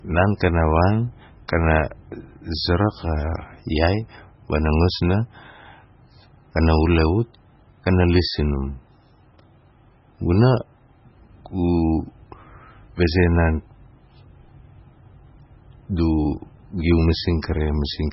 naan kana waan kana zarak a yaai pana ngasna kana ute ut kana las sanam. Vuna gu vase naan gu giu masing karo, masing